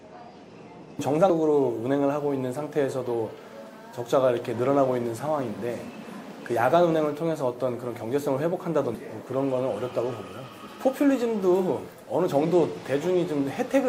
정상적으로 운행을 하고 있는 상태에서도 적자가 이렇게 늘어나고 있는 상황인데 그 야간 운행을 통해서 어떤 그런 경제성을 회복한다든지 뭐 그런 거는 어렵다고 보고요. 포퓰리즘도 어느 정도 대중이 좀 혜택을